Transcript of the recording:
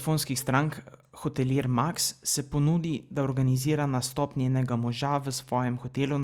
telefonskih strank, hotelir Maks, se ponudi, da organizira nastop njenega moža v svojem hotelu